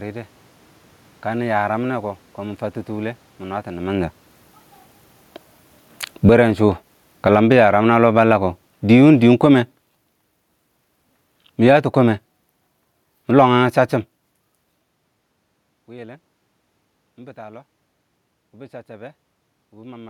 rɪdɛ, kənɪ nyərə mɪnɛ kɔɔ kɔɔm mʊ fətʊ tɔ wʊlɛ mɛ nwətɔ nɪməngshə, bwɛrɛnshʊ kə ləm bɪ yərəng ə lɔɔ bəllə kɔ, dɪɪn wʊ ɪng dɪɪn kɔmɛ mɪ yətɔ kɔmɛ mɪ lɔnyəngɛ səcchɪm, wɪɪ yɪlɪm ɪng bɪttɛ ə lɔɔ, bɪ chəcchəbɛ, wɪ bɪ məb-